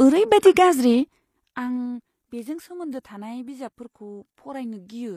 ओरैबादि गाज्रि, आं बेजों सोमोन्दो थानाय बिजाबफोरखौ फरायनो गियो।